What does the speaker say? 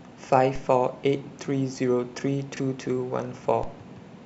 five four eight three Zero three two two one four